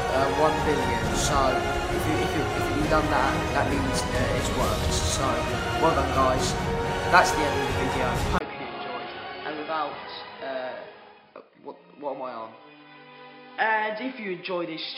uh, 1 billion. So if, you, have done that, that means uh, it's worked. So well done, guys that's the end of the video. Hope you enjoyed. And without, uh, what, what am I on? And if you enjoy this